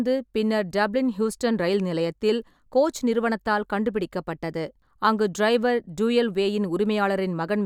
பின்னர் Dublin Heuston rail நிலையத்தில் coach நிறுவனத்தால் கண்டுபிடிக்கப்பட்டது, அங்கு டிரைவர் டூயல்வேயின் உரிமையாளரின் மகன்